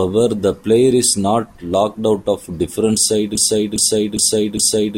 However, the player is not locked out of different side